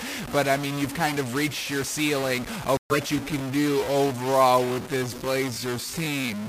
But I mean, you've kind of reached your ceiling of what you can do overall with this Blazers team.